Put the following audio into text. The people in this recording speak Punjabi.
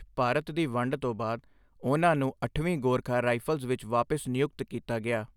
ਭਾਰਤ ਦੀ ਵੰਡ ਤੋਂ ਬਾਅਦ, ਉਨ੍ਹਾਂ ਨੂੰ 8ਵੀਂ ਗੋਰਖਾ ਰਾਈਫਲਸ ਵਿੱਚ ਵਾਪਿਸ ਨਿਯੁਕਤ ਕੀਤਾ ਗਿਆ।